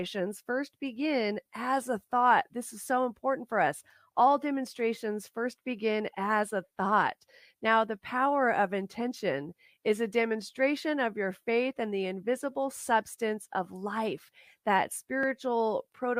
first begin as a thought. This is so important for us. All demonstrations first begin as a thought. Now, the power of intention is a demonstration of your faith and the invisible substance of life, that spiritual